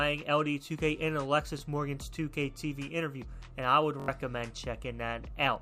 Wang, LD2K, and Alexis Morgan's 2K TV interview, and I would recommend checking that out.